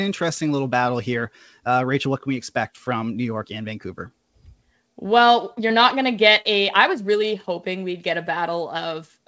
interesting little battle here. Uh, Rachel, what can we expect from New York and Vancouver? Well, you're not going to get a. I was really hoping we'd get a battle of